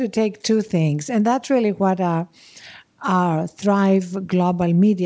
to take two things, and that's really what our, our Thrive Global Media